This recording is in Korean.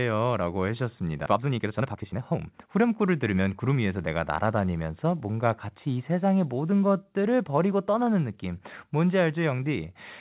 노래예요라고 하셨습니다 밥스님께서 저는 박효신의 h o 후렴구를 들으면 구름 위에서 내가 날아다니면서 뭔가 같이 이 세상의 모든 것들을 버리고 떠나는 느낌 뭔지 알죠 영디?